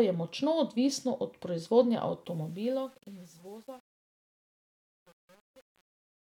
je močno odvisno od proizvodnje avtomobilov in izvoza v območje evra.